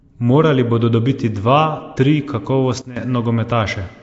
Morali bodo dobiti dva, tri kakovostne nogometaše.